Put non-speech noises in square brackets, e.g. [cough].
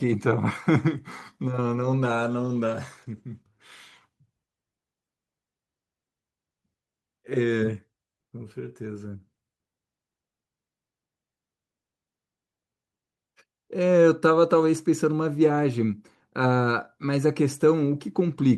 então. [laughs] Não, não dá, não dá. [laughs] É, com certeza. É, eu tava talvez pensando uma viagem, ah, mas a questão, o que complica?